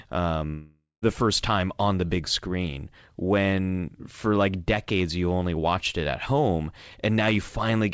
um, the first time on the big screen when for like decades you only watched it at home and now you finally